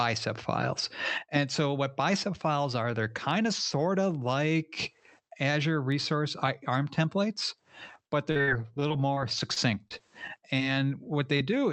bicep files. And so, what bicep files are, they're kind of sort of like Azure resource ARM templates, but they're a little more succinct. And what they do